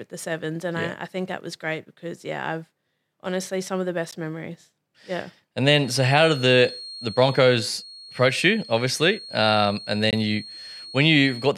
with the sevens, and yeah. I, I think that was great because yeah, I've honestly some of the best memories. Yeah. And then, so how did the the Broncos approach you? Obviously, um, and then you when you got